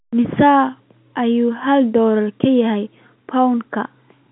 Immisa ayuu hal dollar ka yahay pound-ka?